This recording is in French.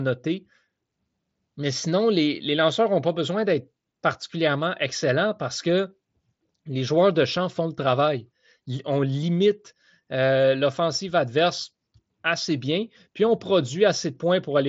noter. Mais sinon, les, lanceurs n'ont pas besoin d'être particulièrement excellents parce que les joueurs de champ font le travail. On limite euh, l'offensive adverse assez bien, puis on produit assez de points pour aller